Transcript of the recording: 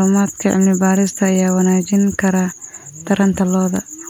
Macluumaadka cilmi-baarista ayaa wanaajin kara taranta lo'da.